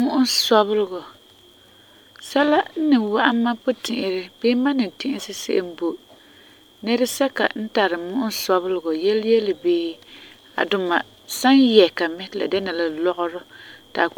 mu'usɔbelegɔ, sɛla n ni wa'am mam puti'irɛ bii mam n ni ti'isɛ se'em bo nɛresɛka n tari mu'usɔbelegɔ yele yele bii a duma san yɛ ka mɛ ti la dɛna la lɔgerɔ ti a